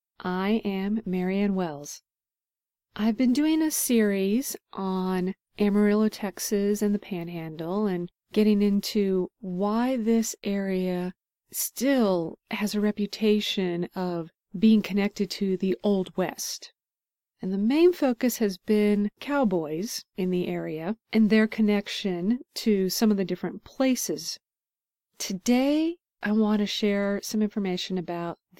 I am Marianne Wells. I've been doing a series on Amarillo, Texas, and the Panhandle, and getting into why this area still has a reputation of being connected to the Old West. And the main focus has been cowboys in the area and their connection to some of the different places. Today, I want to share some information about